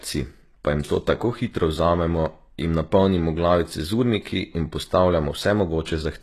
pa jim to tako hitro vzamemo, jim napolnimo glavice z urniki in postavljamo vse mogoče